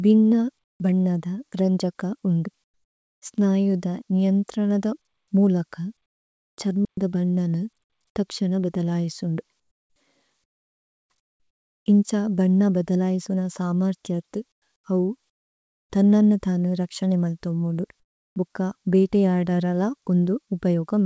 വിബിന്ന ബന്ന ദ രന്ജക ഉന്ദു। സ്നയു ദ ന്യന്ത്രനദ മുലക, ഛര്മദ ബന്ന ന തക്ശന ബദലയസുന്ദു। ഇന്ഛ ബന്ന ബദലയസുന സമര്ത്യര്ഥു, അവു ഥന്നന്ന ഥനു രക്ശനേ മല്ഥോമുദു। ഭോക ബേതയദരല ഉന്ദു ഉപയുഗ